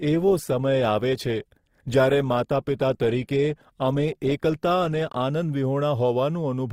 એવો સમય આવે છે, જ્યારે માતાપિતા તરીકે અમે એકલતા અને આનંદ વિહોણા હોવાનું